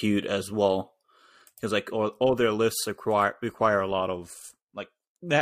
as well because like all, all their lifts require require a lot of like they,